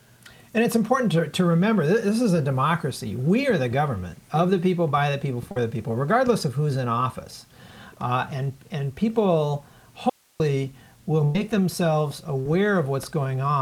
And it's important to, to remember this is a democracy. We are the government of the people, by the people, for the people, regardless of who's in office. Uh, and, and people hopefully will make themselves aware of what's going on